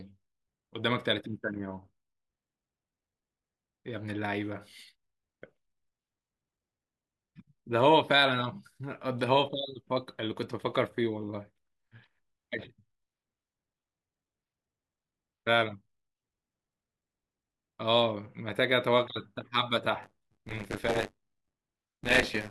قدامك 30 ثانية اهو يا ابن اللعيبة ده هو فعلا اهو ده هو فعلا فك... اللي كنت بفكر فيه والله ماشي. فعلا اه محتاج اتوقع حبة تحت مم، في فرق ماشي